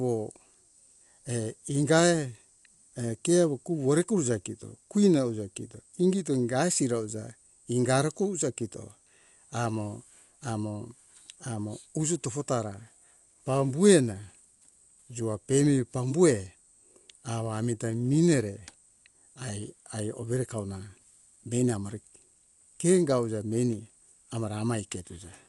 awo err ingae err ke awo ku orekizo kito queen auza kito ingito ingae siro jai ingara kouza kito amo amo amo uzu tofo tara pambuhena jua pemi pambuhe awa amita minere ai ai overe kauna meni amore ke ke inga uja meni amara amai ke tuja